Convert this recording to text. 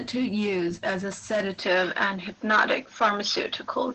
use as a sedative and hypnotic pharmaceutical